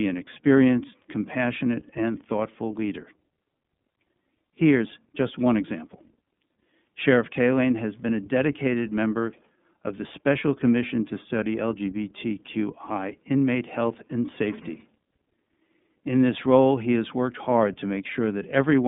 an experienced, compassionate, and thoughtful leader. Here's just one example Sheriff Cahillane has been a dedicated member of the Special Commission to Study LGBTQI Inmate Health and Safety. In this role, he has worked hard to make sure that everyone